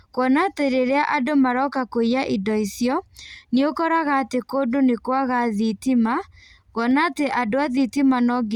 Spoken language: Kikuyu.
kuona atĩ rĩrĩa andũ maroka kũiya indo icio, nĩũkoraga atĩ kũndũ nĩkwaga thitima, kuona atĩ andũ a thitima nonginya